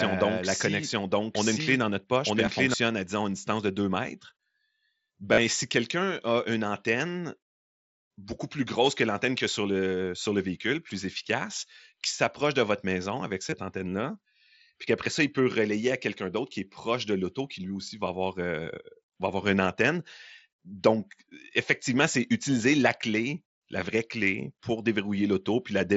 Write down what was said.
la, connexion. Donc, si on a une clé dans notre poche et elle fonctionne à, disons, une distance de 2 mètres, ben si quelqu'un a une antenne beaucoup plus grosse que l'antenne que sur le, sur le véhicule, plus efficace, qui s'approche de votre maison avec cette antenne-là, puis qu'après ça, il peut relayer à quelqu'un d'autre qui est proche de l'auto, qui lui aussi va avoir, euh, va avoir une antenne. Donc, effectivement, c'est utiliser la clé, la vraie clé, pour déverrouiller l'auto, puis la